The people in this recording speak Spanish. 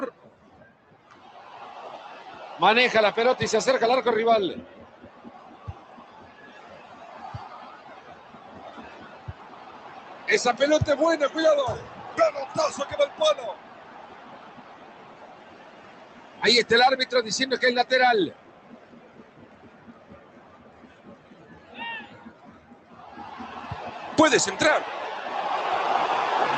Maneja la pelota y se acerca al arco rival. Esa pelota es buena, cuidado. Pelotazo que va el palo. Ahí está el árbitro diciendo que es lateral. Puedes entrar.